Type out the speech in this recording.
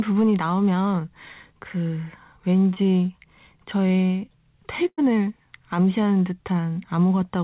부분이 나오면 그 왠지 저의 퇴근을 암시하는 듯한 암호 같다고나